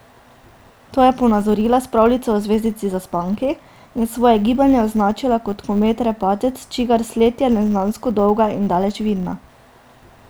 To je ponazorila s pravljico o zvezdici Zaspanki in svoje gibanje označila kot komet Repatec, čigar sled je neznansko dolga in daleč vidna.